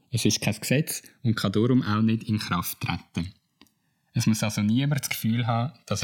es ist kein Gesetz und kann darum auch nicht in Kraft treten. Es muss also niemand das Gefühl haben, dass